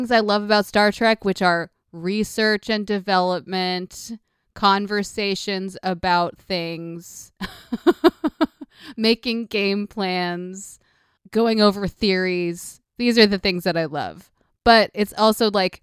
I love about Star Trek, which are research and development, conversations about things, making game plans, going over theories. These are the things that I love. But it's also like